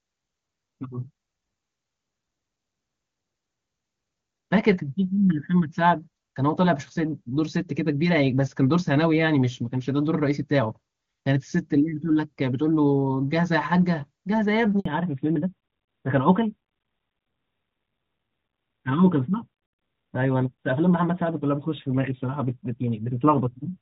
فاكر كان في فيلم لمحمد سعد كان هو طالع بشخصيه دور ست كده كبيره يعني بس كان دور ثانوي يعني مش ما كانش ده الدور الرئيسي بتاعه كانت الست اللي هي بتقول لك بتقول له جاهزه يا حاجه جاهزه يا ابني عارف الفيلم ده ده كان عوكل كان عوكل صح ايوه انا بس افلام محمد سعد كلها بتخش في دماغي بصراحه بت... بت... يعني بتتلخبط